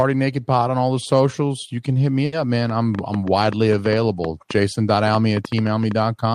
Party Naked Pod on all the socials. You can hit me up, man. I'm I'm widely available. Jason.almy at teamalmy.com.